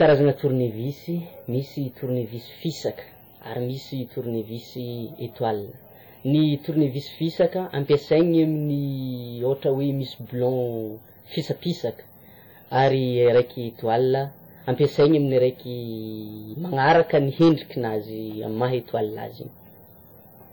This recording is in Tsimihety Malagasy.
karazana tournevis, misy tournevis fisaka, ny tournevis etoile, ny tournevis fisaka ampiasainy amin'ny ohatra hoe misy blon fisapisapisaka ary araiky étoile ampiasainy amin'ny araiky araka ny endrikinazy amin'ny maha étoile azy.